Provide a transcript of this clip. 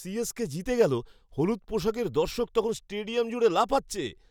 CSK জিতে গেল, হলুদ পোশাকের দর্শক তখন স্টেডিয়াম জুড়ে লাফাচ্ছে!